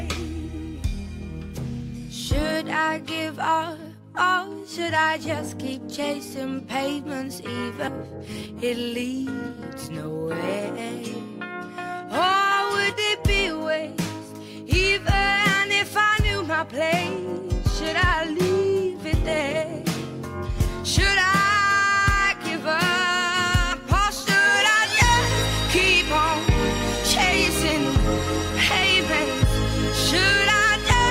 Should I give up? Or should I just keep chasing pavements even if it leads no way? Or would it be waste even if I knew my place? Should I leave? Hey